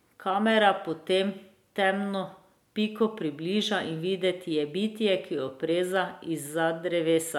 Kamera potem temno piko približa in videti je bitje, ki opreza izza drevesa.